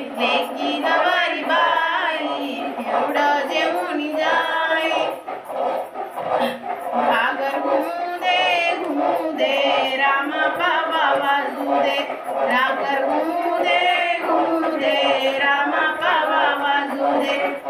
लेकी नवारी बाई एवढं जेवून जाई आगर घुमू दे घुमू दे रामा बाबा वाजू दे रागर घुमू दे घुमू दे रामा बाबा वाजू दे